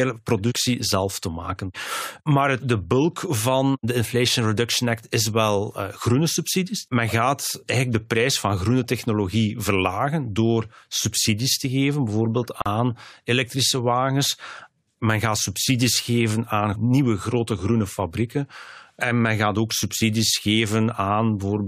productie zelf te maken. Maar de bulk van de Inflation Reduction Act is wel eh, groene subsidies. Men gaat eigenlijk de prijs van groene technologie verlagen door subsidies subsidies te geven, bijvoorbeeld aan elektrische wagens. Men gaat subsidies geven aan nieuwe grote groene fabrieken. En men gaat ook subsidies geven aan